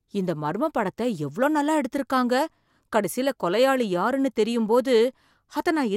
இந்த மர்மப் படத்த எவ்ளோ நல்லா எடுத்திருக்காங்க, கடைசில கொலையாளி யாருன்னு தெரியும் போது அத நான்